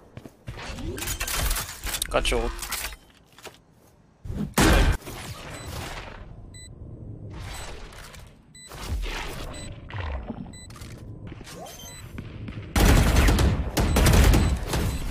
Got your.